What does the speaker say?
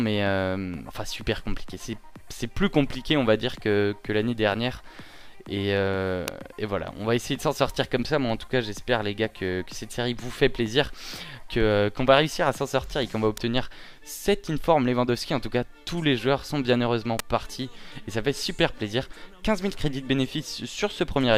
mais enfin, super compliqué. C'est plus compliqué, on va dire, que l'année dernière. Euh, et, voilà, on va essayer de s'en sortir comme ça, Moi, en tout cas j'espère les gars que, cette série vous fait plaisir, euh, qu'on va réussir à s'en sortir et qu'on va obtenir cette informe Lewandowski. En tout cas tous les joueurs sont bien heureusement partis et ça fait super plaisir. 15 000 crédits de bénéfice sur ce premier